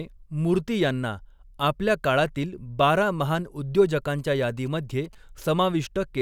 मूर्ती यांना आपल्या काळातील बारा महान उद्योजकांच्या यादीमध्ये समाविष्ट